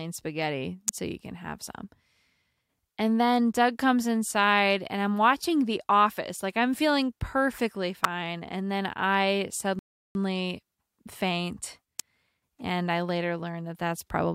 spaghetti, so you can have some. And then Doug comes inside and I'm watching The Office. Like I'm feeling perfectly fine. And then I suddenly faint. And I later learned that that's probably